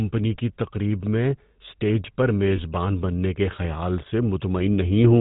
Company کی تقریب میں اسٹیج پر میزبان بننے کے خیال سے مطمئن نہیں ہوں۔